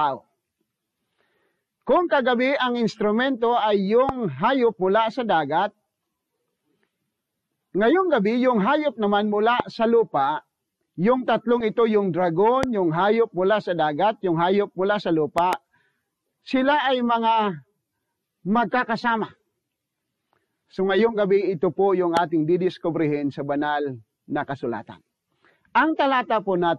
tao. Kung kagabi ang instrumento ay yung hayop mula sa dagat, ngayong gabi yung hayop naman mula sa lupa, yung tatlong ito, yung dragon, yung hayop mula sa dagat, yung hayop mula sa lupa, sila ay mga magkakasama. So ngayong gabi, ito po yung ating didiskubrihin sa banal na kasulatan. Ang talata po